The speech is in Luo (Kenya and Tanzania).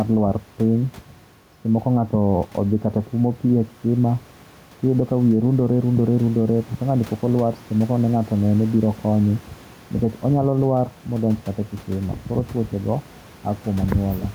mar lwar piny. Seche moko ng'ato odhi kata tuomo pi e kisima, tiyudo ka wiye rundore, rundore, rundore, to ka ng'ani pok olwar seche moko ng'ato onene biro konye. Bende onyalo lwar modonj kata e kisima koro tuochego a kuom anyuola.